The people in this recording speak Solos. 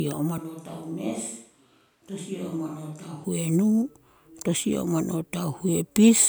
o manot ao mes, tosia o manot ao huenu, tosia o manot ao huepis,